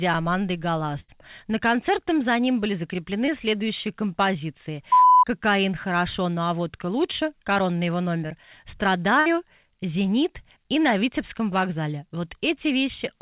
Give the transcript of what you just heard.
Диамандой Галас. На концертом за ним были закреплены следующие композиции. «Кокаин хорошо, ну а водка лучше», коронный его номер, «Страдаю», «Зенит» и «На Витебском вокзале». Вот эти вещи